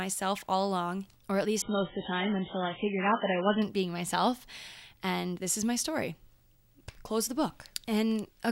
myself all along, or at least most of the time until I figured out that I wasn't being myself, and this is my story. Close the book. And